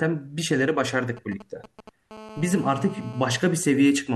zaten bir şeyleri başardık bu ligde. Bizim artık başka bir seviyeye çıkmamız